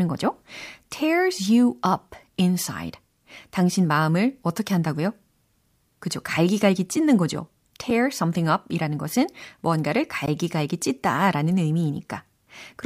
거죠. tears you up inside. 당신 마음을 어떻게 한다고요? 그죠. 갈기갈기 찢는 거죠. tear something up 이라는 것은 뭔가를 갈기갈기 찢다 라는 의미이니까.